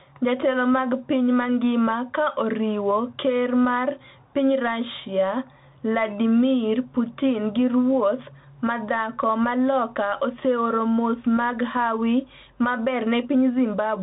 Jotelo mag piny mangima ka oriwo Ker mar piny Russia Vladimir Putin gi Ruoth ma dhako ma Loka oseoro mos mag hawi maber ne piny Zimbabwe